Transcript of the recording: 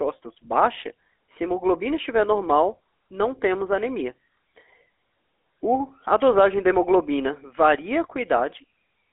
eritrócitos baixa, se a hemoglobina estiver normal, não temos anemia. O, a dosagem da hemoglobina varia com a idade